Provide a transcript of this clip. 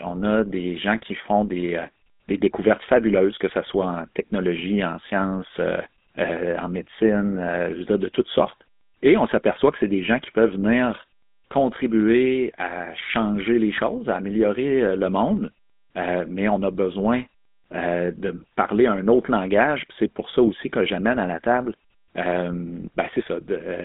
On a des gens qui font des, euh, découvertes fabuleuses, que ce soit en technologie, en sciences, euh, en médecine, je veux dire, de toutes sortes. Et on s'aperçoit que c'est des gens qui peuvent venir contribuer à changer les choses, à améliorer le monde, mais on a besoin euh, de parler un autre langage. c'est pour ça aussi que j'amène à la table, euh, ben c'est ça, de, euh,